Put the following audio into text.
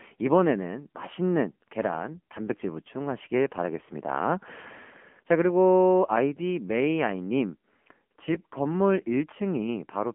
이번에는 맛있는 계란 단백질 보충하시길 바라겠습니다. 자 그리고 아이디 메이아이님 집 건물 1층이 바로